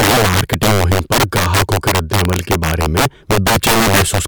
نئی مارکیٹنگ مہم پر گاہکوں کے رد عمل کے بارے میں بے چینی محسوس